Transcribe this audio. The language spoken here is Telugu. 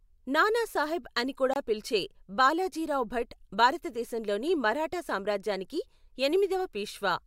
నానా సాహెబ్ అని కూడా పిలిచే బాలాజీరావు భట్ భారతదేశంలోని మరాఠా సామ్రాజ్యానికి ఎనిమిదవ పీష్వా.